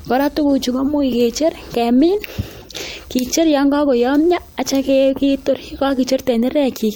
Kora tuguchu koimuch kicher kemin kicher yon kagoyomnyo akityo ketor, ye kogicher tenderekyik